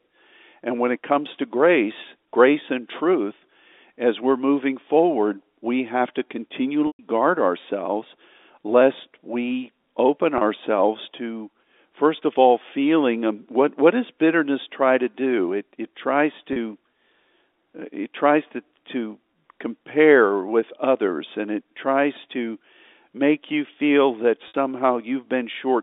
And when it comes to grace, grace and truth, as we're moving forward, we have to continually guard ourselves lest we open ourselves to, first of all, feeling um, what, what does bitterness try to do? It, it tries to it tries to, to compare with others and it tries to make you feel that somehow you've been